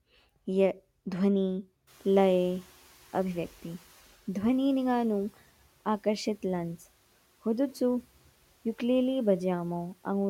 ध्वनि, लय, अभिव्यक्ति। ध्वनि निंगा नु आकर्षित लांच, होदो चू युक्लेली बज्यामो आंगु